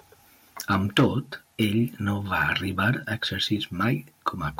Amb tot, ell no va arribar a exercir mai com a